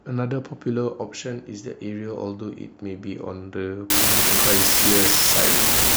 another popular option is the area although IT may be on the pricier side